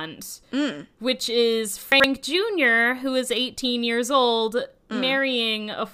want, mm. which is Frank Jr., who is 18 years old, mm. marrying a